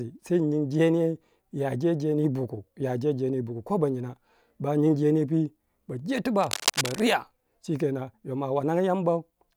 sai nyin jeniyei ya jejeni yi buku, ya jejeni yi buku ko banyina, ba nyin jeni ye pwi baje tibak ba riya cikenan yo mwa a wanangu Yambau